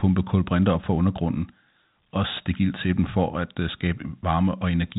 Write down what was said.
pumpe kulbrinter op fra undergrunden, og stikke ild til dem for at øh, skabe varme og energi,